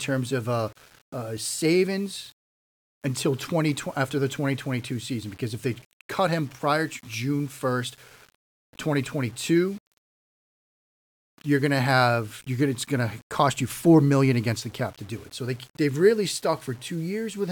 terms of uh, uh, savings until 20 after the 2022 season because if they cut him prior to June 1st, 2022, you're going to have you're going it's going to cost you 4 million against the cap to do it. So they they've really stuck for 2 years with